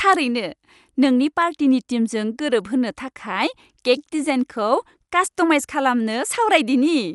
थारैनो! नोंनि पार्टिनि थिमजों गोरोबहोनो थाखाय केक डिजाइनखौ कास्टमाइज खालामनो सावरायदिनि।